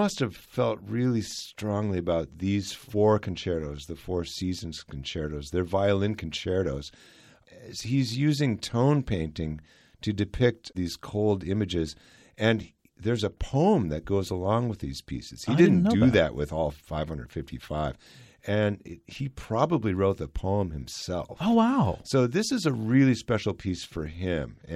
must have felt really strongly about these four concertos, the Four Seasons concertos. They're violin concertos. He's using tone painting to depict these cold images. And there's a poem that goes along with these pieces. He didn't, didn't do that. that. with all 555 and he probably wrote the poem himself. Oh wow! So this is a really special piece for him,